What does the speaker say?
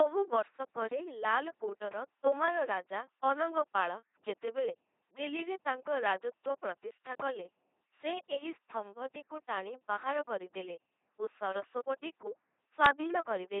ବହୁ ବର୍ଷ ପରେ ଲାଲକୋଟ୍‌ର ତୋମାର ରାଜା ଅନଙ୍ଗପାଳ ଯେତେବେଳେ ଦିଲ୍ଲୀରେ ତାଙ୍କ ରାଜତ୍ଵ ପ୍ରତିଷ୍ଠା କଲେ ସେ ଏହି ସ୍ତମ୍ଭଟିକୁ ଟାଣି ବାହାର କରିଦେଲେ ଓ ସରସ୍ଵପଟିକୁ ସ୍ଵାଧୀନ କରିଦେଲେ